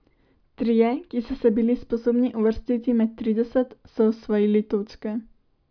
Trije, ki so se bili sposobni uvrstiti med trideset, so osvojili točke.